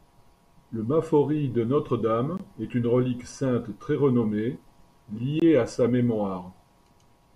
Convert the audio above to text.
Le maforii de Notre-Dame est une relique sainte très renommée, liée à sa mémoire.